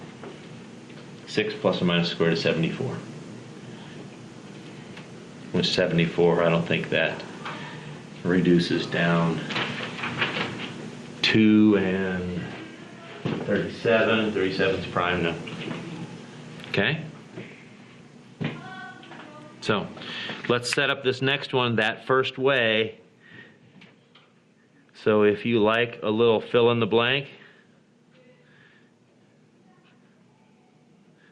6 plus or minus square root of 74. With 74, I don't think that reduces down 2 and 37. 37 is prime now. Okay? So let's set up this next one that first way. So if you like a little fill in the blank,